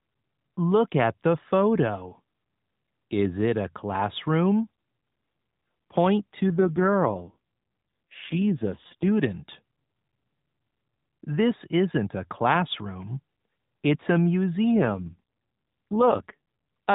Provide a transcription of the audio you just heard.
Look at the photo. Is it a classroom? Point to the girl. She's a student. This isn't a classroom. It's a museum. Look, a